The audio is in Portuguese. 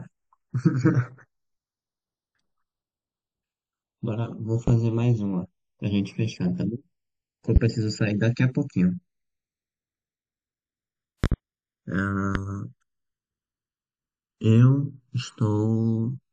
Bora, vou fazer mais uma pra gente fechar, tá bom? Que eu preciso sair daqui a pouquinho. Ah, eu estou